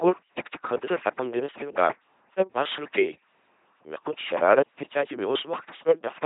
کوٚر ٹکٹہٕ خٲطرٕ رقم دِنس انکار، تہٕ بس رُکییہ۔ مےٚ کھوٚت شرارت تکیاز مےٚ اوس وقتس پیٹھ دفتر